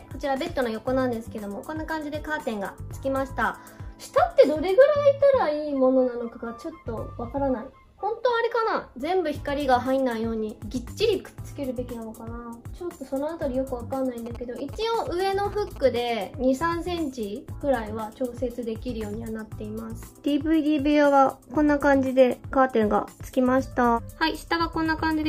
こちらベッドの横なんですけどもこんな感じでカーテンがつきました下ってどれぐらいいたらいいものなのかがちょっとわからない本当あれかな全部光が入んないようにぎっちりくっつけるべきなのかなちょっとその辺りよくわかんないんだけど一応上のフックで2 3センチくらいは調節できるようにはなっています DVD 部屋はこんな感じでカーテンがつきましたはい下はこんな感じで